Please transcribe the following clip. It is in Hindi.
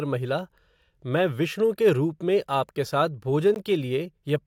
महिला, मैं विष्णु के रूप में आपके साथ भोजन के लिए यह